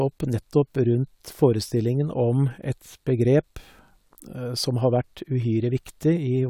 opp nettopp rundt forestillingen om et begrep som har vært uhyre viktig i